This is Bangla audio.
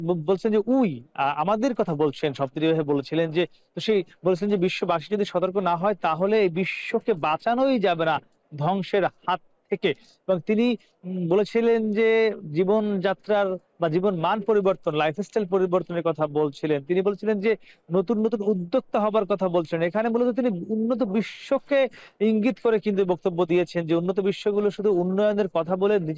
বলছেন যে উই আমাদের কথা বলছেন সপ্তদীভাবে বলেছিলেন যে তো সেই বলছেন যে বিশ্ববাসী যদি সতর্ক না হয় তাহলে বিশ্বকে বাঁচানোই যাবে না ধ্বংসের হাত থেকে এবং তিনি বলেছিলেন যে জীবনযাত্রার বা জীবন মান পরিবর্তন লাইফস্টাইল পরিবর্তনের কথা বলছিলেন তিনি বলছিলেন যে নতুন নতুন উদ্যোক্তা হবার কথা বলছিলেন এখানে মূলত তিনি উন্নত বিশ্বকে ইঙ্গিত করে কিন্তু বক্তব্য দিয়েছেন যে উন্নত বিশ্বগুলো শুধু উন্নয়নের কথা বলে